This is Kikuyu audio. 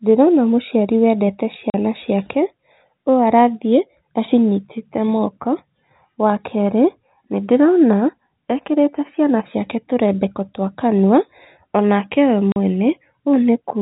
ndĩrona mũciari wendete ciana ciake, ũũ arathiĩ acinyitĩte moko, wa kerĩ, nĩ ndĩrona ekĩrĩte ciana ciake tũrebeka twa kanua, onake we mwene, ũũ nĩ